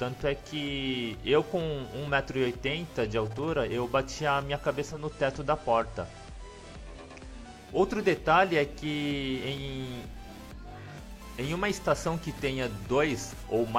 Tanto é que eu com 1,80m de altura, eu batia a minha cabeça no teto da porta. Outro detalhe é que em em uma estação que tenha dois ou